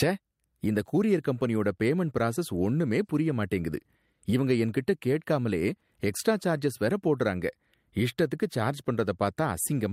ச்சே! இந்த கூரியர் கம்பெனியோட பேமண்ட் பிராசஸ் ஒன்னுமே புரிய மாட்டேங்குது, இவங்க என்கிட்ட கேக்காமலே எக்ஸ்ட்ரா சார்ஜஸ் வேற போடுறாங்க. இஷ்டத்துக்கு சார்ஜ் பண்றத பாத்தா அசிங்கமா